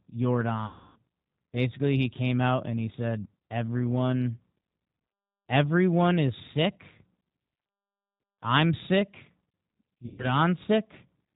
Yordan. Basically, he came out and he said everyone Everyone is sick. I'm sick. Yordan's sick.